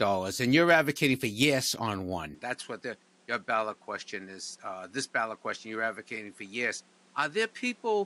dollars. And you're advocating for yes on one. That's what the, your ballot question is. Uh, this ballot question, you're advocating for yes. Are there people